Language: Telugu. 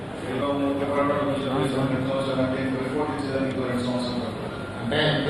అంటే